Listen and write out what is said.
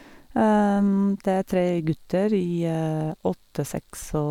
Det er tre gutter i åtte-, seks-